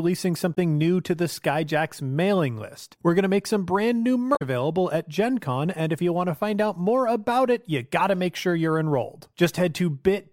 releasing something new to the Skyjacks mailing list. We're going to make some brand new merch available at Gen Con, and if you want to find out more about it, you got to make sure you're enrolled. Just head to